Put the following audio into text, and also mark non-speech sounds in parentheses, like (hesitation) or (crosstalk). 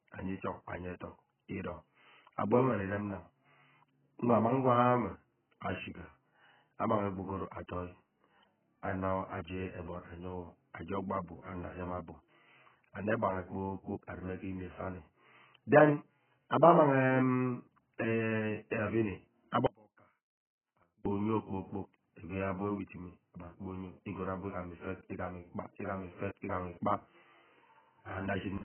anye ijogho anye eduk iron. Abmenwe nni rem nang nwa amang gwanghewe ashiga annang ogbogoro adoi anoo jee ebon anyewo, ajee ogboa abu, ano zeem abu anekpama kpoor kpok arume ghee imisani. Then agba mang eee mmeeee (hesitation) ovini agbob okaa, akpo uyo kpooo kpok egbe abuewe idemi ebe kpo uyo igot abu igbami ifek ighanni kpaa ighani ifek ighani kpaa (noise) raano ashin.